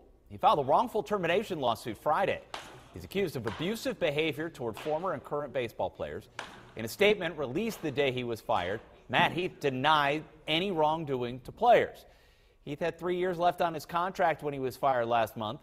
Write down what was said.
He filed a wrongful termination lawsuit Friday. He's accused of abusive behavior toward former and current baseball players. In a statement released the day he was fired, Matt Heath denied any wrongdoing to players. Heath had three years left on his contract when he was fired last month.